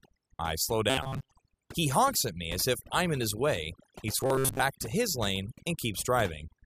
I slow down. He honks at me as if I'm in his way. He swerves back to his lane and keeps driving.